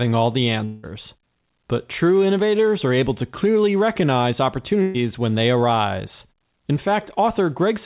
all the answers, but true innovators are able to clearly recognize opportunities when they arise. In fact, author Greg